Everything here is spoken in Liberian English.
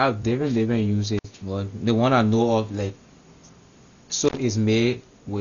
have different different uses but ley one I know of like soap is made